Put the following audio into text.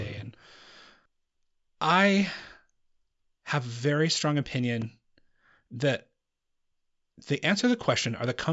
day and I have very strong opinion that the answer to the question are the